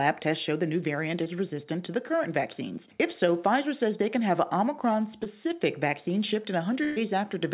lab tests show the new variant is resistant to the current vaccines. If so, Pfizer says they can have an Omicron specific vaccine shipped in 100 days after